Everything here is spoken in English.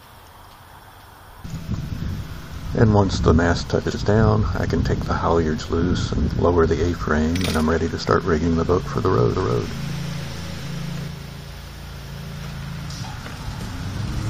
And once the mast touches down, I can take the halyards loose and lower the A-frame and I'm ready to start rigging the boat for the road.